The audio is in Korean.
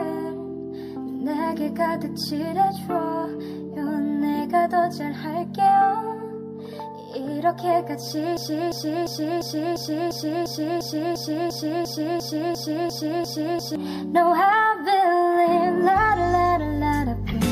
빛깔을 내게 가득 칠해줘요 내가 더 잘할게요 이렇게 같이 No I believe 나를 나를 나를